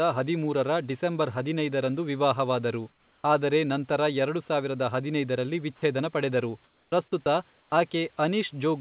ಹದಿಮೂರರ ಡಿಸೆಂಬರ್ ಹದಿನೈದರಂದು ವಿವಾಹವಾದರು, ಆದರೆ ನಂತರ ಎರಡು ಸಾವಿರದ ಹದಿನೈದರಲ್ಲಿ ವಿಚ್ಛೇದನ ಪಡೆದರು. ಪ್ರಸ್ತುತ, ಆಕೆ ಅನೀಶ್